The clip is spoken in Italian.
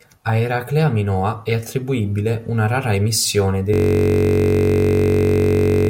A Eraclea Minoa è attribuibile una rara emissione